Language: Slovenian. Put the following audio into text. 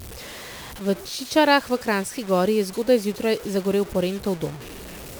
V Čičarah v Kranjski Gori je zgodaj zjutraj zagorel Porentov Dom.